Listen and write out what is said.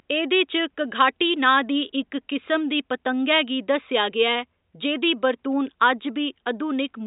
एह्‌दे च कघाटी नांऽ दी इक किसम दी पतंगै गी दस्सेआ गेआ ऐ, जेह्‌दी बरतून अज्ज बी अधुनिक